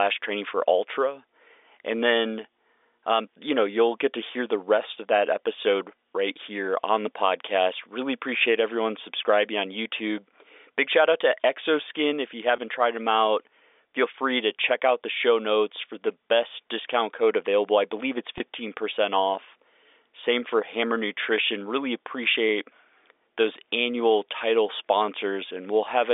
slash training for ultra. And then, um, you know, you'll get to hear the rest of that episode right here on the podcast. Really appreciate everyone subscribing on YouTube. Big shout out to Xoskin. If you haven't tried them out, feel free to check out the show notes for the best discount code available. I believe it's 15% off. Same for Hammer Nutrition. Really appreciate those annual title sponsors, and we'll have a